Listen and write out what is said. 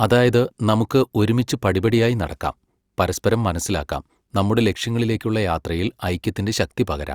അതായത്, നമുക്ക് ഒരുമിച്ച് പടിപടിയായി നടക്കാം, പരസ്പരം മനസ്സിലാക്കാം, നമ്മുടെ ലക്ഷ്യങ്ങളിലേക്കുള്ള യാത്രയിൽ ഐക്യത്തിന്റെ ശക്തി പകരാം.